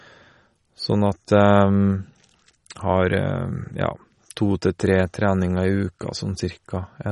Sånn at jeg har, ja, to til tre treninger i uka, sånn cirka, er